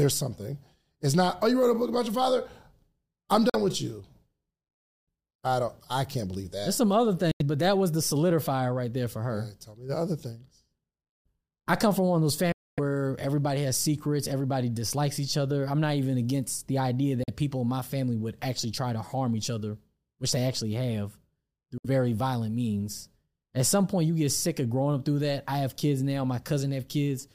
there's something. It's not, oh, you wrote a book about your father? I'm done with you. I don't. I can't believe that. There's some other things, but that was the solidifier right there for her. Right, tell me the other things. I come from one of those family where everybody has secrets, everybody dislikes each other. I'm not even against the idea that people in my family would actually try to harm each other, which they actually have through very violent means. At some point, you get sick of growing up through that. I have kids now. My cousin have kids.